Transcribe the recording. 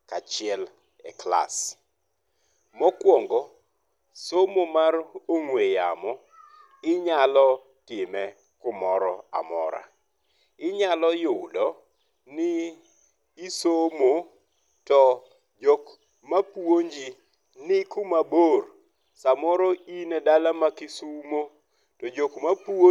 kachiel e klas. Mokuongo, somo mar ong'we yamo inyalo time kumoro amora. Inyalo yudo ni isomo to jok mapuonji ni kumabor. Samoro in e dala ma Kisumo, to jok mapuonji,